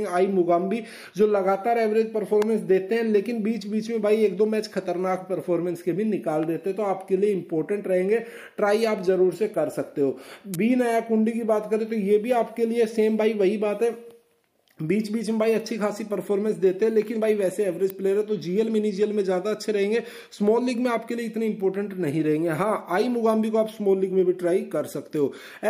आई मुगाम्बी जो लगातार average performance देते हैं लेकिन बीच बीच में भाई एक दो मैच खतरनाक परफॉर्मेंस के भी निकाल देते तो आपके लिए इंपॉर्टेंट रहेंगे ट्राई आप जरूर से कर सकते हो बी नया कुंडी की बात करें तो ये भी आपके लिए सेम भाई वही बात है बीच बीच में भाई अच्छी खासी परफॉर्मेंस देते हैं लेकिन भाई वैसे एवरेज प्लेयर है तो जीएल मिनी जीएल में ज़्यादा अच्छे रहेंगे स्मॉल लीग में आपके लिए इतने इंपॉर्टेंट नहीं रहेंगे हाँ आई मुगाम्बी को आप स्मॉल लीग में भी ट्राई कर सकते हो